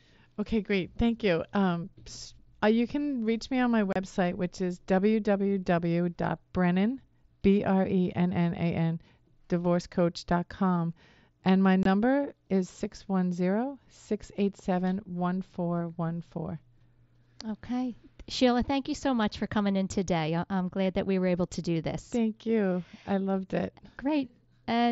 Okay, great. Thank you. Um, uh, you can reach me on my website, which is www.brennan, B R E N N A N, divorcecoach.com. And my number is 610 687 1414. Okay. Sheila, thank you so much for coming in today. I'm glad that we were able to do this. Thank you. I loved it. Great. And